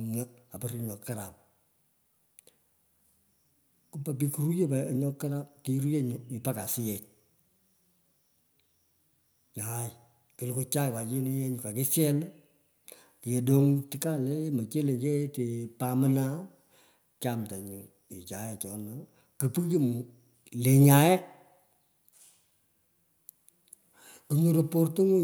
apa ruyo nyo karam. Kepa pich kuruyo nyo karam, keruyo nyu mpaka asiyech, aai kulukwa pat chai chini kakishel, kedong tikau le muchelen yetee po amna, kyamta nyo chae chona kupighyo mou lenyae. Kunyoru portongu